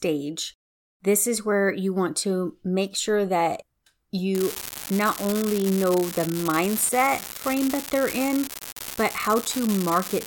stage, this is where you want to make sure that you not only know the mindset frame that they're in, but how to market